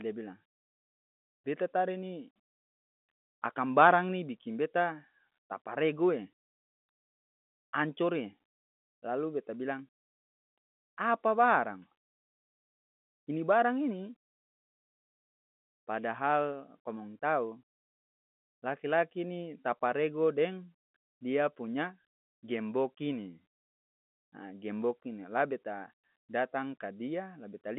de bilang beta tadi ni akang barang ni biking beta taparego'ee ancor'e lalu beta bilang aapa barang? Ini barang ini padahal komong tau? Laki-laki ni taparego deng dia punya gembok ini a gembok ini la beta datang ka dia, la beta